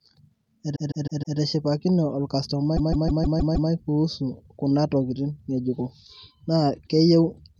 etishipakine olkastoma kuusu kuna tokitin ngejuko na keyieu